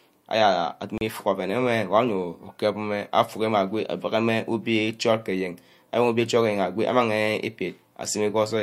aje afuk oven wor îkep îgo avak mme obîea chot ke ayen amang obiò aseme ke ojoi